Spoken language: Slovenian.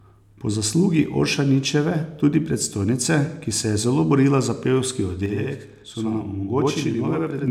Po zaslugi Oršanićeve, tudi predstojnice, ki se je zelo borila za pevski oddelek, so nam omogočili nove